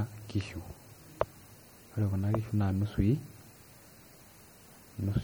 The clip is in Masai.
kishu ore kuna kishu naa inusui inusui